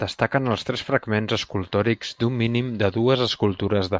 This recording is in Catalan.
destaquen els tres fragments escultòrics d'un mínim de dues escultures